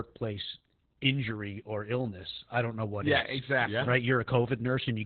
workplace injury or illness, I don't know what yeah, is. exactly. Yeah. Right? You're a COVID nurse and you